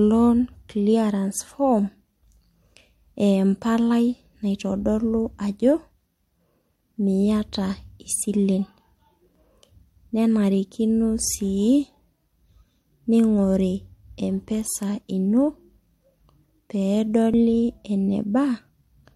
loans clearance form .empalai naitodolu ajo miata isilen. nenarikino sii ningoru empesa ino. pee edoli eneba